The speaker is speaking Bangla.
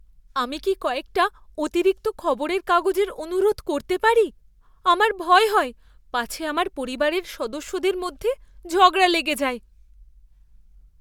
আমি কি কয়েকটা অতিরিক্ত খবরের কাগজের অনুরোধ করতে পারি? আমার ভয় হয় পাছে আমার পরিবারের সদস্যদের মধ্যে ঝগড়া লেগে যায়!